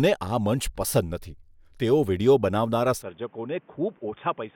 મને આ મંચ પસંદ નથી. તેઓ વીડિયો બનાવનારા સર્જકોને ખૂબ ઓછા પૈસા